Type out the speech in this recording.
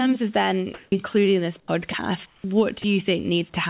terms of then concluding this podcast, what do you think needs to